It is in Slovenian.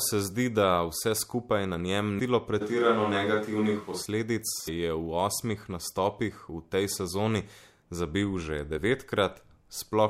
se zdi, da vse skupaj na njem pustilo pretirano negativnih posledic, je v osmih nastopih v tej sezoni zabil že devetkrat, sploh